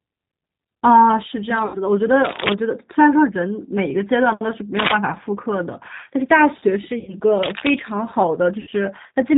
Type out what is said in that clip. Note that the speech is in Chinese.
啊，是这样的，我觉得，我觉得虽然说人每一个阶段都是没有办法复刻的，但是大学是个非常好的，就是它既